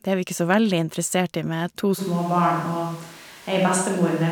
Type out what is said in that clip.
Det er vi ikke så veldig interessert i med to små barn og ei bestemor med